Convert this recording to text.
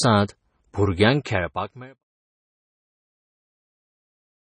पोरसांत भुरग्यांक खेळपाक मेळपासारकें घर मेळत शें दिसना ह्या